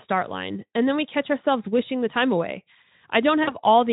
start line, and then we catch ourselves wishing the time away. I don't have all the